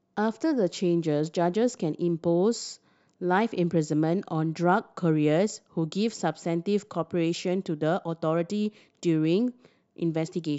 after the changes judges can impose life imprisonment on drug couriers who give substantive cooperation to the authority during investigations